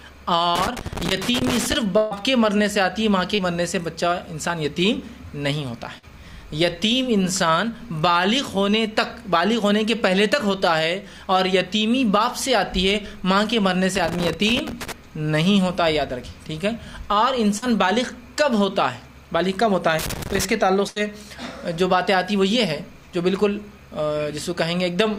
और यतीमी सिर्फ बाप के मरने से आती है माँ के मरने से बच्चा इंसान यतीम नहीं होता है यतीम इंसान बालिग होने तक बालिग होने के पहले तक होता है और यतीमी बाप से आती है माँ के मरने से आदमी यतीम नहीं होता याद रखें ठीक है और इंसान बालिग कब होता है बालिग कब होता है तो इसके ताल्लुक से जो बातें आती वो ये है जो बिल्कुल जिसको कहेंगे एकदम